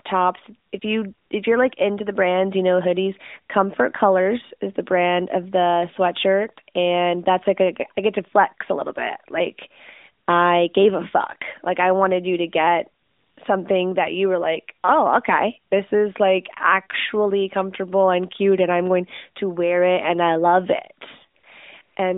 tops. If you if you're like into the brands, you know hoodies, Comfort Colors is the brand of the sweatshirt and that's like a, I get to flex a little bit. Like I gave a fuck. Like I wanted you to get something that you were like, "Oh, okay. This is like actually comfortable and cute and I'm going to wear it and I love it." And